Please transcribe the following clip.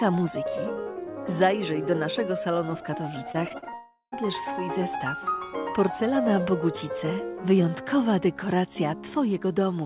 muzyki. Zajrzyj do naszego salonu w Katowicach wybierz swój zestaw. Porcelana Bogucice, wyjątkowa dekoracja Twojego domu.